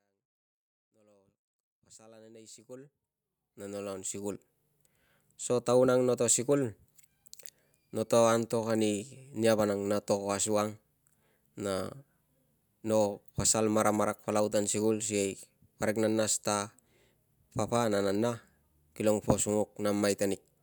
voiang nolo pasal ane nei sikul na nolo sikul. So taun ang noto sikul, noto antok ani nia vanang na to ko asukang na no pasal maramarak palau tan sikul sikei parik na nas ta papa na nana kilong po sunguk na maiten ig,